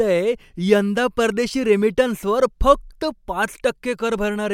यंदा परदेशी रेमिटन्सवर फक्त पाच टक्के कर भरणारे